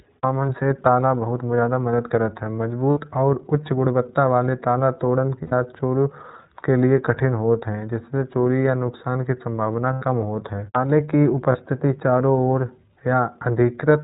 सामान की सुरक्षा में ताला बहुत ज़्यादा मदद करता है। मजबूत और उच्च गुणवत्ता वाले ताला तोड़ने या चोरों के लिए कठिन होता है। जिससे चोरी या नुकसान की संभावना कम होती है। हाल की उपस्थिति चारों ओर या अधिकृत